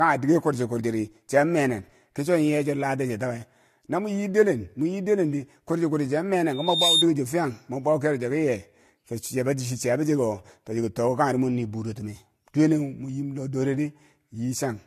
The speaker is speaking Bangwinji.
kanghe diker kwurchikwur chidi chian manen ki chon nye cho late cho tauwe? na moye delen mo ye delen di kurchi kurchi an me nen ki mwa bwau dikecho fiyang, mwa bwau kero cho kiye? chi chi chiyabo chekiwo to chiki to kangheri ki mwin nii buurotume duweneu mwi yim lo dore di yi chang